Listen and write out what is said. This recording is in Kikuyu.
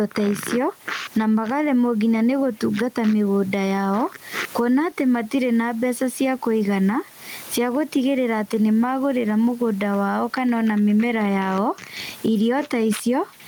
ta icio, na magaremwo nginya nĩ gũtungata mĩgũnda yao. Kuona atĩ matirĩ na mbeca cia kũigana cia gũtigĩrĩra atĩ nĩ magũrĩra mũgũnda wao kana ona mĩmera yao irio ta icio.